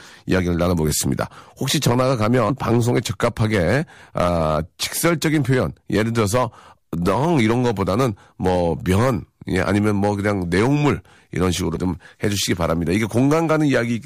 이야기를 나눠보겠습니다. 혹시 전화가 가면 방송에 적합하게, 아, 직설적인 표현, 예를 들어서, 넝 이런 것보다는뭐 면, 예, 아니면 뭐 그냥 내용물 이런 식으로 좀 해주시기 바랍니다. 이게 공간 가는 이야기이기